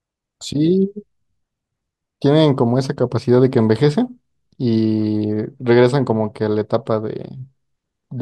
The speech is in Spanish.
Sí, tienen como esa capacidad de que envejecen y regresan como que a la etapa de, de